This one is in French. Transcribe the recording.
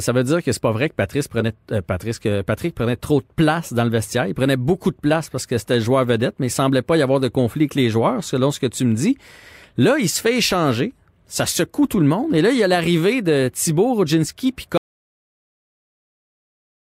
veut dire que c'est pas vrai que Patrice prenait euh, Patrice, que Patrick prenait trop de place dans le vestiaire. Il prenait beaucoup de place parce que c'était le joueur vedette, mais il semblait pas y avoir de conflit avec les joueurs, selon ce que tu me dis. Là, il se fait échanger. Ça secoue tout le monde. Et là, il y a l'arrivée de Thibaut Rodzinski puis